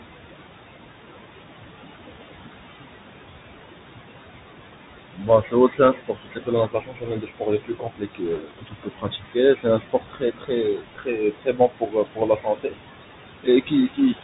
Bon, c'est aussi un sport. Tu sais que la natation, c'est l'un des sports les plus complets que, que tu peux pratiquer. C'est un sport très, très, très, très bon pour, euh, pour la santé et qui, qui, qui